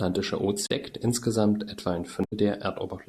Atlantische Ozean bedeckt insgesamt etwa ein Fünftel der Erdoberfläche.